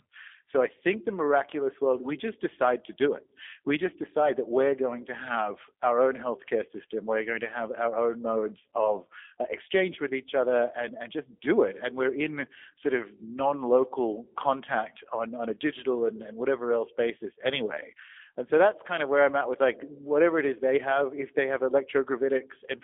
So I think the miraculous world, we just decide to do it. We just decide that we're going to have our own healthcare system. We're going to have our own modes of uh, exchange with each other and, and just do it. And we're in sort of non local contact on, on a digital and, and whatever else basis anyway. And so that's kind of where I'm at with like whatever it is they have, if they have electrogravitics and